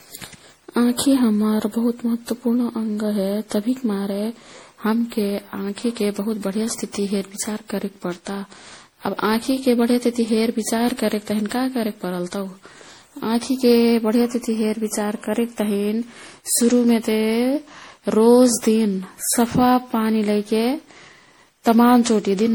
आँखी हम्मर महत्वपूर्ण अंग हे। तभिक मारे हमके आँखीके बहुत बढियस् तिती हेरविचार करेक् पर्ता। अब आँखीके बढियतिती हेरविचार करेक् तहिन का करेक् परल तौ। आँखीके बढियातिती हेरविचार करेक तहिन सुरुमेते रोजदिन सफा पानी लैके तमान चोटी दिन